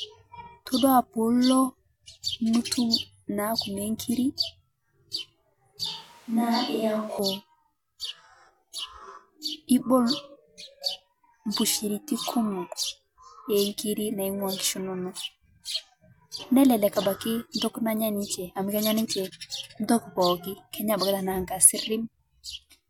todua tunulo atum naaku nekiri naa iyaku ibol mbushiriti kumoo eekiri naing'ua nkishu inonoo nelelek abaki toki nanya ninche amu kenyaa ninche ntoki pookii kenya abaki tanaa nkasirim